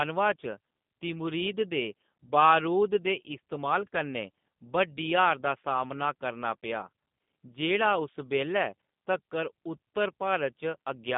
खानवा च तिमुरिद दे बरूद दे इस्तेमाल कन्नै बड्डी हार दा सामना करना पेआ, जेह्‌‌ड़ा उस बेल्लै तक्कर उत्तर भारत च